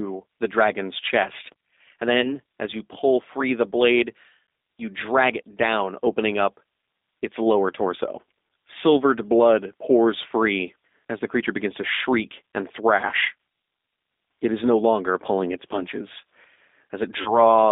the dragon's chest. And then, as you pull free the blade, you drag it down, opening up its lower torso. Silvered blood pours free as the creature begins to shriek and thrash. It is no longer pulling its punches. As it draws